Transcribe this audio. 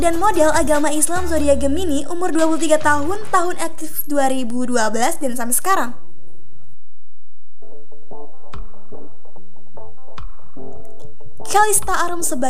dan model agama Islam zodiak Gemini, umur 23 tahun, tahun aktif 2012 dan sampai sekarang. Kalista Arum sebagai